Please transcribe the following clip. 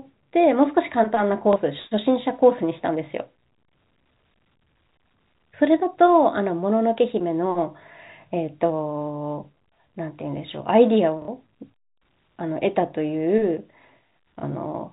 って、もう少し簡単なコス、初心者コースにしたんですよ。それだと、あの、もののけ姫の、えっと、なんて言うんでしょう、アイディアを、あの、得たという、あの、